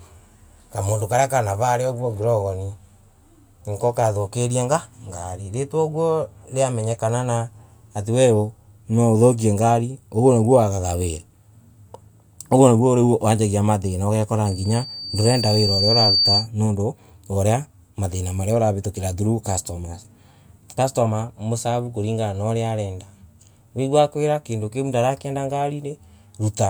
Kamundu karia ka navaria ugwo ngorovani niko kathukirie ngari. Ritwa ungwo niamenyekana ati weu naauthukie ngari uguo niguo wagaga we. Uguo niguo riu wanjagia mathiria ugekora nginya ndurenda wira uria uraruta nandu uria nathina maria uravitukira through customers. Customer mu- serve kulingana na uria agiriririe. Wegua akwira kindu kiu ndarakienda ngari ini ruta.